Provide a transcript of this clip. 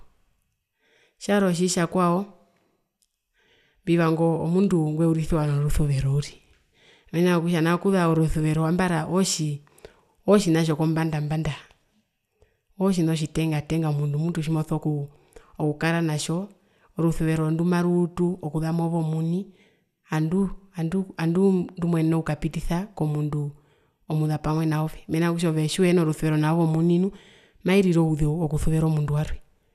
tjarwe otjitjakwao mbivanga omundu ngweurisiwa norusuveroo uriri mena rokutja nao kuza orusuvero ootjina tjokombanda mbanda ootjina otjitenga tenga omundu mutu tjimoso kuu kukara natjo orusuvero ndumaruutu okuza move omuni ngandu tjimoo ngandu tjimmwenene okukapitisa komundu omuza pamwe naove mena rokutja ove tjiuhina rusuvero naove omuni nu mairire ouzeu okusuvera omundu warwe.